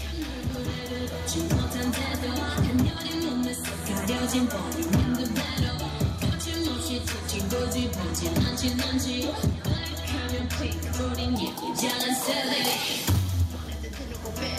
掉进火里面的 battle，过去默契，自己过去抛弃，难弃难弃，Black Caribbean Queen，注定也会将来 silly。